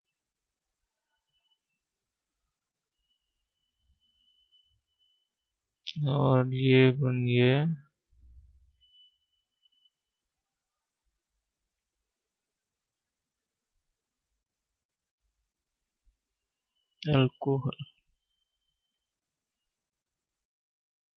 और ये बन गया alcohol